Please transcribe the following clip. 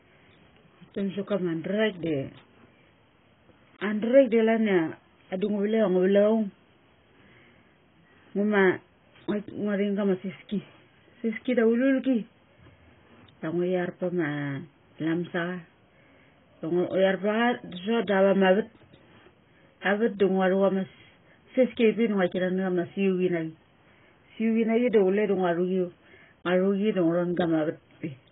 Tan sa kama draik de anduraiak da chalan ia vai ngu valek ia ngu valek aung. Nguma ngua theng ama seski. Aseski da auluki dak ngu char pama lamasacha da nga, ngo char ptha ana da nguathu sekt chana seski a pik da ngua thik kanana chama si u chi na chi. Si u chi na chi da chule da nguathu chi na chi. Ngua thuchi da ngu thon gama vat pe.